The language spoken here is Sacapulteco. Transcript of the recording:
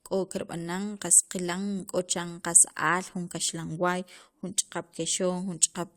k'o kirb'anan qas qilan k'o chiran qas al jun kaxlanwaay jun ch'aqap kexon, jun ch'aqap